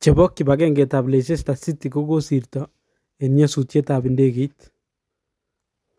Chepo kipangenget ap Leicester city kokosirto en nyasutiet ap ndegeit.